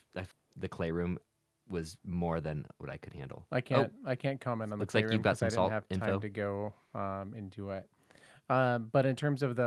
I felt the clay room was more than what I could handle. I can't. Oh, I can't comment on the looks like you've got some I salt have info. time to go um, into it. Um, but in terms of